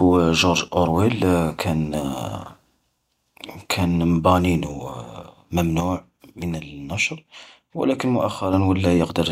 جورج أورويل كان كان مبانينو ممنوع من النشر ولكن مؤخراً ولا يقدر